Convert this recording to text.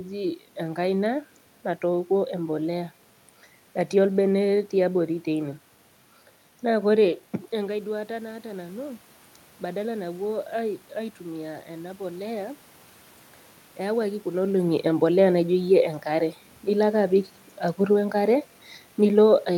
enkaina natookuo empoleya natii olbene tiabori teine naa kore enkae duata naata nanu badala napuo aitumia ena poleya eyawuaki kuna olong'i empoleya naijo iyie enkare ilo ake apik akur wenkare nilo